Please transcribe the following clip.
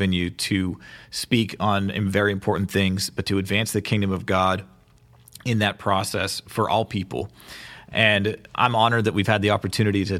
you to speak on very important things, but to advance the kingdom of God in that process for all people. And I'm honored that we've had the opportunity to